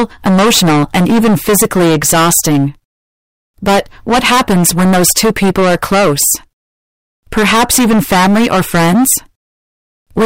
emotional, and even physically exhausting. But, what happens when those two people are close? Perhaps even family or friends?